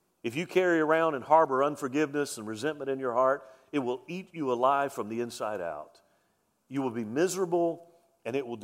If you carry around and harbor unforgiveness and resentment in your heart, it will eat you alive from the inside out. You will be miserable and it will